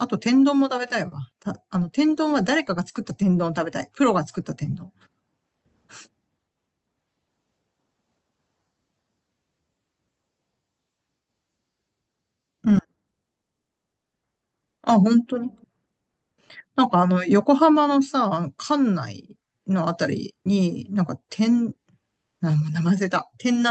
あと、天丼も食べたいわ。た、あの、天丼は誰かが作った天丼食べたい。プロが作った天丼。うん。あ、本当に。なんかあの、横浜のさ、あの関内のあたりに、なんか天、あ、もう名前忘れた。天な